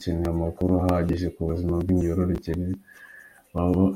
rukeneye amakuru ahagije ku buzima bw’imyororokere, baba